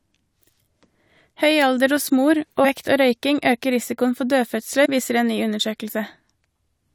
Høy alder hos mor, overvekt og røyking øker risikoen for dødfødsler , viser en ny undersøkelse.